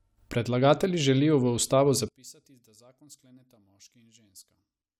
Predlagatelji želijo v ustavo zapisati, da zakon skleneta moški in ženska.